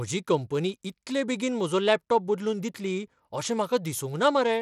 म्हजी कंपनी इतले बेगीन म्हजो लॅपटॉप बदलून दितली अशें म्हाका दिसूंक ना मरे!